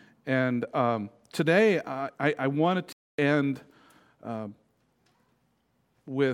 And um, today, I, I, wanted end uh, with,